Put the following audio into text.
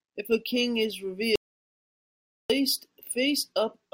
If a King is revealed, placed face up